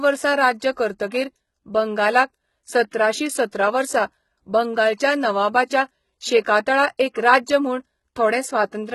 वर्सां राज्य करतकीर बंगालाक सतराशीं सतरा वर्सा बंगालच्या नवाबाच्या शेकातळा एक राज्य म्हूण थोडें स्वातंत्र्य